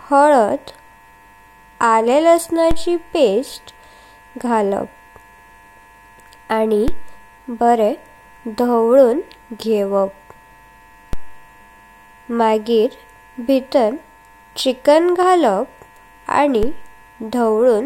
हळद, आले लस्नाची पेस्ट घालप आनी बरे धवलून घेवप। मगिर भितां चिकन घालप आनी धवलून